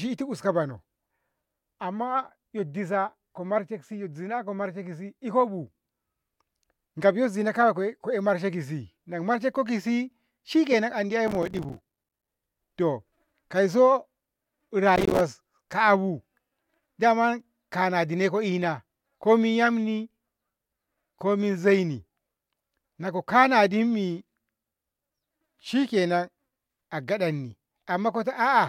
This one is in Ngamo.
itu uska bono amma yo disa ko marshe kisi yo zina ko marshe kishi ikobu, gafi yo zina kawai ko'e marshe kisi nako marshenko kisi shikenan and ei moɗibu. Kauso rayuwas ka'abu daman kanadi ne ko'ina komi yammi komi yamni nako kanadimmi shikenan a gaɗanni amma kota aa